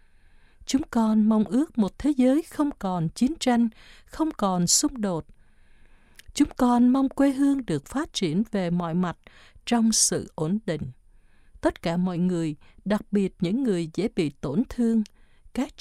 – chúng con mong ước một thế giới không còn chiến tranh không còn xung đột Chúng con mong quê hương được phát triển về mọi mặt trong sự ổn định. Tất cả mọi người, đặc biệt những người dễ bị tổn thương, các